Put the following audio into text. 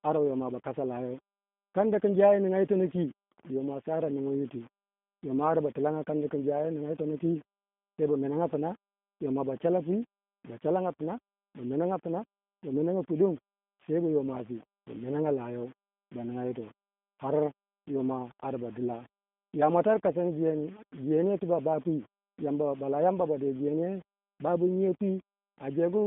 yo mwa ba ara ba kasa layou, kanda ku injayo ninga yiton kwi, yo mwasi ara ningo yiti, yoma ba ara ba tilanga yadda ku njayo ninga yitono kwi, ba menenga pna yomwa ba chala pwi, ba chalanga pna ba menega pna ba menega pu don sei yo mwasi ba menega layau ba ninga yito har yomwa arr ba dira, ya mwatar kasangu jendi, jendi ye ba pwi bala Yamba ba de jendi yei ba nya pwi